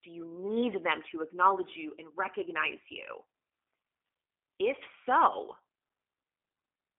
Do you need them to acknowledge you and recognize you? If so,